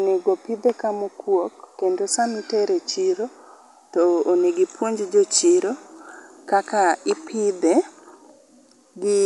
opidhe kama okuok kendo sama itere e chiro onego ipuonj jochiro kaka ipidhe gi